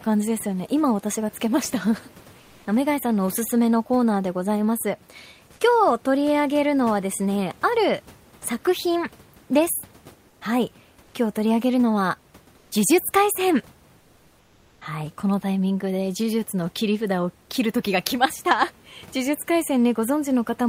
感じですよね今私がつけましたなめがいさんのおすすめのコーナーでございます今日取り上げるのはですねある作品ですはい今日取り上げるのは呪術廻戦はい、このタイミングで呪術の切り札を切る時が来ました 呪術廻戦ねご存知の方